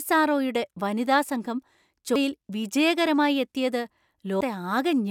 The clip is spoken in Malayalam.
എസ്. ആർ. ഒ.യുടെ വനിതാ സംഘം ചൊവ്വയിൽ വിജയകരമായി എത്തിയത് ലോകത്തെ ആകെ